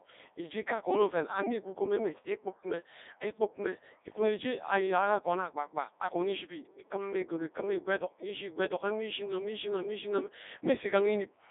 ije ka akwon oven ama ikwa ugom ame ikpub mme ikpub mme ikuno ishi akwon akpa kpa akwon izhibi ikum mme gwud ikum ikwa ethok ishi ikwa ethok ishiga mme ishiga mme isu igaha inib